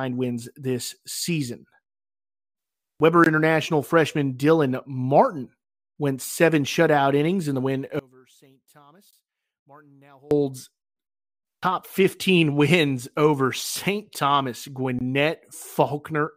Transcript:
nine wins this season. Webber International freshman Dylan Martin went seven shutout innings in the win over St. Thomas. Martin now holds top 15 wins over St. Thomas, Gwinnett, Faulkner,